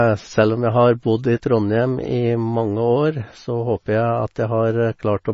Selv om jeg har bodd i Trondhjem i mange år, så håper jeg at jeg har klart å